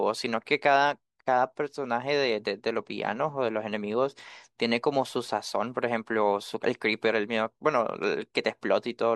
sino que cada, cada personaje de, de, de los villanos o de los enemigos tiene como su sazón, por ejemplo, su- el creeper, el miedo, bueno, el que te explota y todo